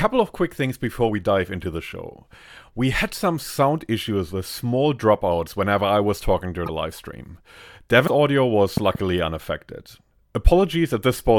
couple of quick things before we dive into the show. We had some sound issues with small dropouts whenever I was talking during live stream. Devon's audio was luckily unaffected. Apologies if this spoils